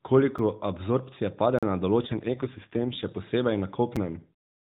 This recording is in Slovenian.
Koliko absorpcije pade na določen ekosistem, še posebej na kopnem?